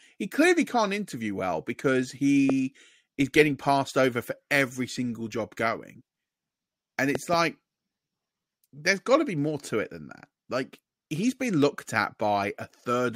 He clearly can't interview well because he is getting passed over for every single job going. And it's like, there's got to be more to it than that. Like he's been looked at by a third